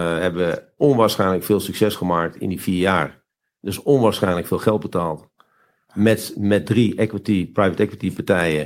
eh, hebben we onwaarschijnlijk veel succes gemaakt in die vier jaar. Dus onwaarschijnlijk veel geld betaald. Met, met drie equity, private equity partijen.